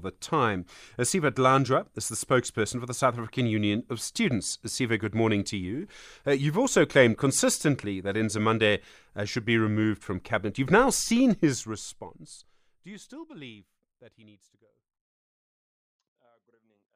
the time. Asive Dlanjwa is the spokesperson for the South African Union of Students. Asiva, good morning to you. Uh, you've also claimed consistently that Nzimande uh, should be removed from cabinet. You've now seen his response. Do you still believe that he needs to go? Uh, good evening,